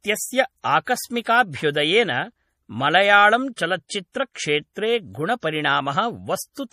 इत्यस्य आकस्मिकाभ्युदयेन मळयाळम् चलच्चित्रक्षेत्रे गुणपरिणामः वस्तुतः